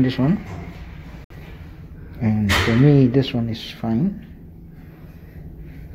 this one and for me this one is fine